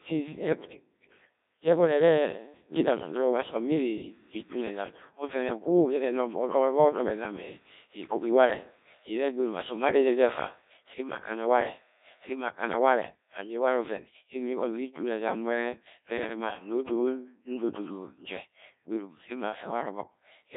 since yẹ e̱gọnọ ẹrẹ ginang no̱rọ wa asom bẹ iri itun ezam, ọvẹn ẹgwu ye̱ ẹna ọbọk ọdọm ezam ekogi ware̱ irẹ gberuk asom bẹ arre jẹ ga ẹfa se̱ emo akana ware sẹ emo akana ware anyi ware ọvẹn yẹ inong igom iri itun e̱zam nwẹ ga e̱rɨrɨma nẹ odo ndodoro jẹ Gberuksẹ emo afe ware obok